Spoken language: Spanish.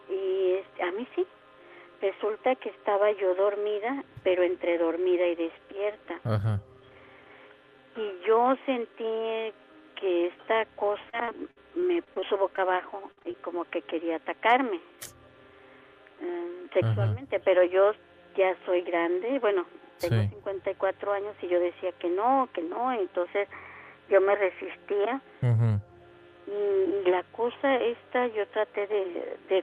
y a mí sí. Resulta que estaba yo dormida, pero entre dormida y despierta. Y yo sentí que esta cosa me puso boca abajo y como que quería atacarme eh, sexualmente, pero yo ya soy grande, bueno, tengo 54 años y yo decía que no, que no, entonces yo me resistía. y la cosa esta yo traté de,